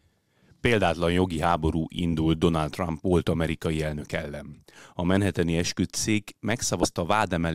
Példátlan jogi háború indult Donald Trump volt amerikai elnök ellen. A Manhattani esküdtszék megszavazta vádemelést